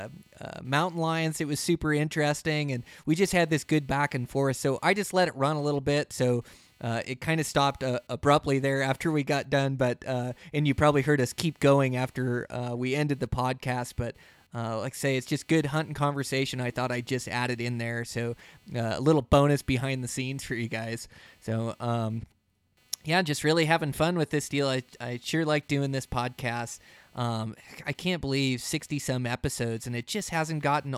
uh, mountain lions. It was super interesting, and we just had this good back and forth. So I just let it run a little bit. So uh, it kind of stopped uh, abruptly there after we got done. But uh, and you probably heard us keep going after we ended the podcast, but. Uh, like I say, it's just good hunting conversation. I thought I just added in there, so uh, a little bonus behind the scenes for you guys. So um, yeah, just really having fun with this deal. I, I sure like doing this podcast. Um, I can't believe 60 some episodes and it just hasn't gotten